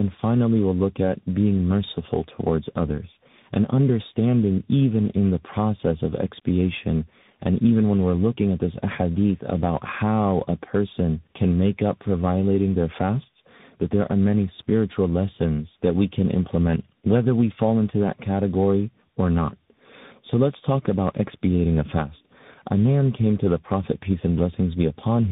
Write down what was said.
then finally, we'll look at being merciful towards others and understanding even in the process of expiation. And even when we're looking at this ahadith about how a person can make up for violating their fasts, that there are many spiritual lessons that we can implement, whether we fall into that category or not. So let's talk about expiating a fast. A man came to the Prophet, peace and blessings be upon